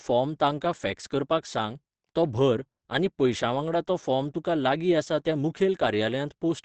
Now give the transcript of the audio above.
form तांकां fax करपाक सांग, तो भर, आनी पयशांवांगडा तो फॉर्म तुका लागीं आसा त्या मुखेल कार्यालयांत पोस्ट